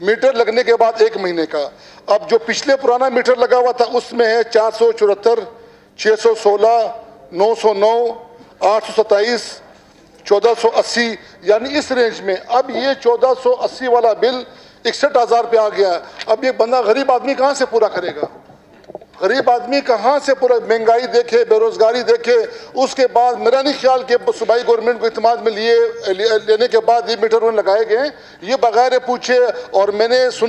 metre لگنے کے بعد ایک مہینے کا اب جو پچھلے پرانا میٹر لگا ہوا تھا اس میں ہے چار سو چورہتر چھ سو سولہ نو سو نو آٹھ سو ستائیس چودہ سو اسی یعنی اس رینج میں اب یہ چودہ سو اسی والا بل اکسٹھ ہزار پہ آ گیا اب یہ بندہ غریب آدمی کہاں سے پورا کرے گا غریب آدمی کہاں سے پورا مہنگائی دیکھے روزگاری دیکھے اس کے بعد میرا نہیں خیال کہ صوبائی گورنمنٹ کو اعتماد میں لیے لینے کے بعد یہ میٹر ون لگائے گئے یہ بغیر پوچھے اور میں نے